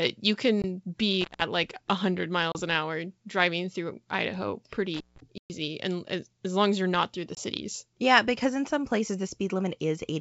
but you can be at like 100 miles an hour driving through Idaho pretty easy and as, as, long as you're not through the cities. Yeah, because in some places the speed limit is 80